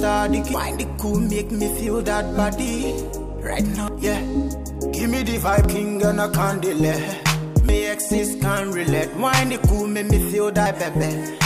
the Why the cool make me feel that body right now? Yeah. Give me the vibe king and a candle. Eh. me exes can relate. Wine the cool make me feel that vibe, baby.